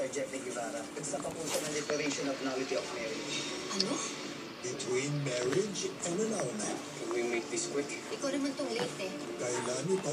Jeffrey Guevara, nagsampa po siya ng declaration of nullity of marriage. Ano? between marriage and an almanac. Can we make this quick? Ikaw naman tong late eh. Kailan